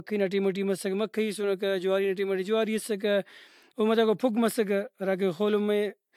مکئی نا time T مسکہ مکئی ایسرکہ جواری نا ٹائم ٹی جواری اسکہ او متوکہ پُھگ مسکہ ہراکہ خولمے